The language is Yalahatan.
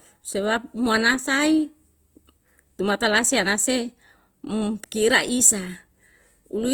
sebab monasai tumatalasea nase mukira isa lui